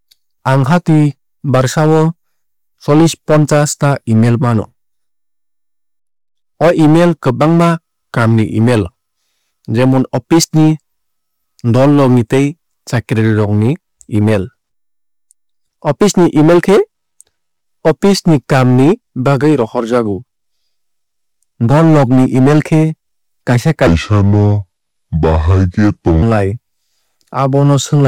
Ang hati barsa o chollish ponchash ta email mano. O email kwbangma kaam ni email jemon office ni dolrogni tei chakiri rok ni email. Office ni email khe office ni kaam ni bagwui rohorjago. Dol rok ni email khe kaisa kaisa no bahai khe tonglai abono